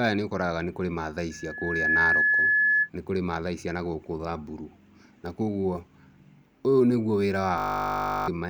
aya nĩũkoraga nĩkũrĩ Mathai cia kũrĩa Naroko nĩkũrĩ mathai cia nagũkũ Thamburu na koguo ũyũ nĩguo wĩra wao ũngĩ